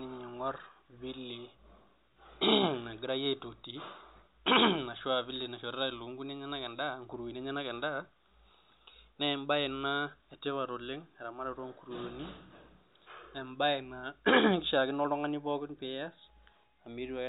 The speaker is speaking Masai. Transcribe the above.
sininye aingor vile nagirai aitoti ashua vile naishoritae lukunguni enyenak endaa, nkurueni enyenak endaa , nee embae ena etipat oleng, eramatare onkurueni , embae naa kishaakino ake oltungani pookin pias amu etiu ake